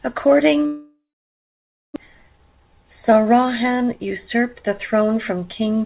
According Sawrahan usurped the throne from King